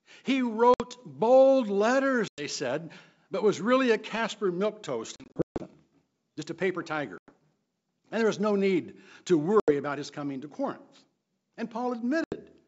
He wrote bold letters, said, but was really a Casper milquetoast in person, just a paper tiger. And there was no need to worry about his coming to Corinth. And Paul admitted